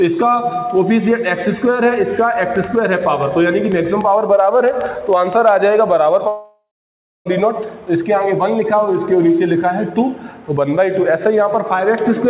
इसका coefficient x square है इसका एक्स स्क्वायर है पावर तो यानी कि मैक्सिमम पावर बराबर है तो आंसर आ जाएगा बराबर बी नोट तो इसके आगे वन लिखा और इसके नीचे लिखा है टू तो वन बाई टू ऐसा यहाँ पर फाइव एक्स